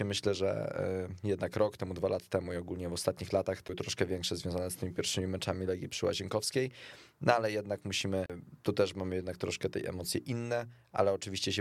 myślę, że e, jednak rok temu, dwa lata temu i ogólnie w ostatnich latach te były troszkę większe związane z tymi pierwszymi meczami Legii przy Łazienkowskiej no ale jednak musimy, tu też mamy jednak troszkę tej emocje inne, ale oczywiście się